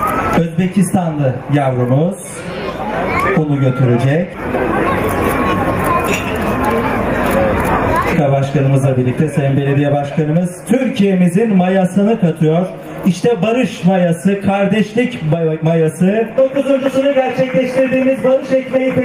Özbekistanlı yavrumuz bunu götürecek. Başkanımızla birlikte Sayın Belediye Başkanımız Türkiye'mizin mayasını katıyor. İşte barış mayası, kardeşlik mayası. Dokuzuncusunu gerçekleştirdiğimiz Barış Ekmeği